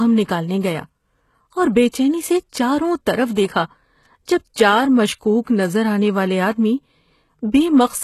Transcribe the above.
نکالنے گیا اور بے چینی سے چاروں طرف دیکھا جب چار مشکوک نظر آنے والے آدمی بے مقصد